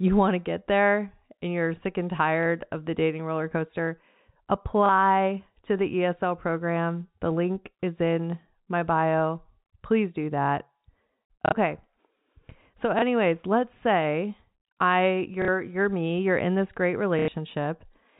you want to get there and you're sick and tired of the dating roller coaster, apply to the ESL program. The link is in my bio. Please do that. Okay. So anyways, let's say I you're you're me, you're in this great relationship